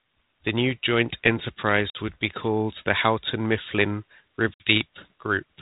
The new joint enterprise would be called the Houghton Mifflin Riverdeep Group.